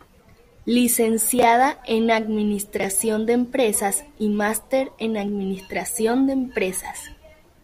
Licenciada en Administración de Empresas y Master en administración de Empresas.